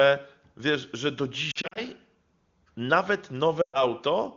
wiesz, że do dzisiaj nawet nowe auto